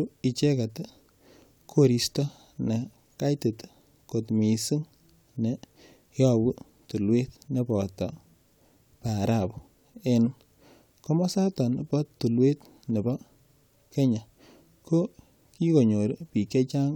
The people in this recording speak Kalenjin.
icheget koristo nekaitit kot mising' yobu tulwet nenoto barafu eng' komosatak bo tulwet nebo Kenya ko kikonyor biik chechang'